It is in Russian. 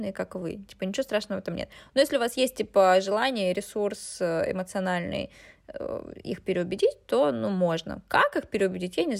как вы. Типа ничего страшного в этом нет. Но если у вас есть, типа, желание, ресурс э, эмоциональный э, их переубедить, то, ну, можно. Как их переубедить, я не